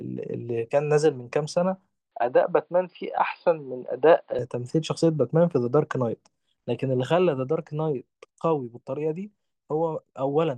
اللي كان نازل من كام سنة اداء باتمان فيه احسن من اداء آه، تمثيل شخصيه باتمان في ذا دارك نايت لكن اللي خلى ذا دارك نايت قوي بالطريقه دي هو اولا